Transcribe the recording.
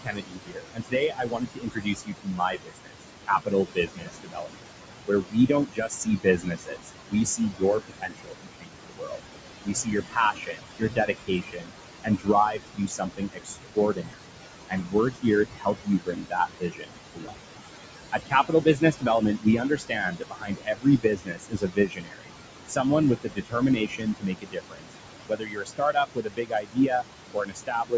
Kennedy here. And today I wanted to introduce you to my business, Capital Business Development, where we don't just see businesses, we see your potential to change the world. We see your passion, your dedication, and drive to do something extraordinary. And we're here to help you bring that vision to life. At Capital Business Development, we understand that behind every business is a visionary, someone with the determination to make a difference. Whether you're a startup with a big idea or an established